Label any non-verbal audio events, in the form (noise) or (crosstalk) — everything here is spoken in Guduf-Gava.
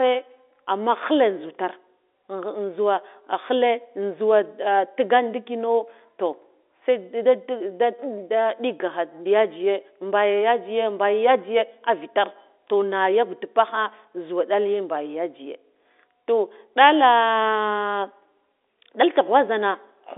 tare amma nghile zhu tar (hesitation) inzhuwa nghile inzhu (hesitation) tigane ndikino toh se da (hesitation) nɗigakha ɗi yajiye mɗaya yajiye mbiya yajiye avitar toh na ya gudubaha zhuwa ɗal mɓaya yajiya to ɗala (hesitation) ɗala tughwasana